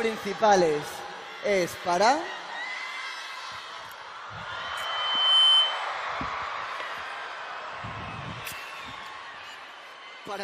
principales es para...